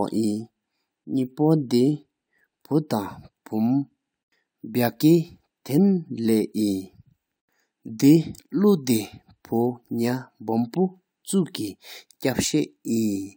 ནེ་ཕོ་དེ་ཕུ་ཐང་ཕུམ་བསཀོ་ ཐེམ་ལེཝ་ཡིན། ཐ་ལུ་ཐེ་ཕུ་ནས་བོམ་བོམ་ཆུ་གི་སྐད་སྒྲ་སྤེལ་དུ་ཡིན།